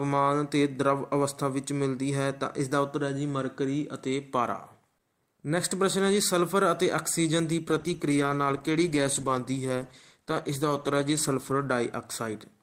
ਤਾਪਮਾਨ ਤੇ ਦਰਵ ਅਵਸਥਾ ਵਿੱਚ ਮਿਲਦੀ ਹੈ ਤਾਂ ਇਸ ਦਾ ਉੱਤਰ ਹੈ ਜੀ ਮਰਕਰੀ ਅਤੇ ਪਾਰਾ ਨੈਕਸਟ ਪ੍ਰਸ਼ਨ ਹੈ ਜੀ ਸਲਫਰ ਅਤੇ ਆਕਸੀਜਨ ਦੀ ਪ੍ਰਤੀਕਿਰਿਆ ਨਾਲ ਕਿਹੜੀ ਗੈਸ ਬਣਦੀ ਹੈ ਤਾਂ ਇਸ ਦਾ ਉੱਤਰ ਹੈ ਜੀ ਸਲਫਰ ਡਾਈਆਕਸਾਈਡ